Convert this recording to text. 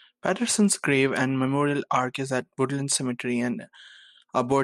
Patterson's grave and memorial arch is at Woodland Cemetery and